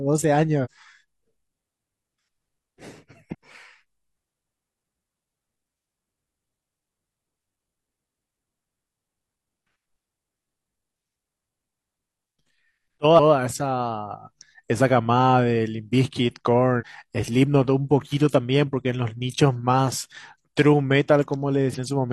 12 años? Toda, toda esa, esa camada de Limp Bizkit, Korn, Slipknot, un poquito también, porque en los nichos más true metal, como le decían en su